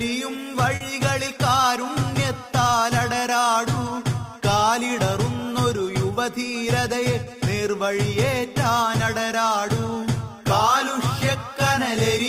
വഴികളിൽ കാരും ജീവധീരതയെ നേർവഴിയേറ്റാനടരാടൂ കാലുഷ്യക്കനലെരിയും